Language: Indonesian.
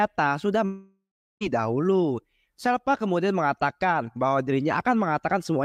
ternyata sudah dahulu. Sherpa kemudian mengatakan bahwa dirinya akan mengatakan semuanya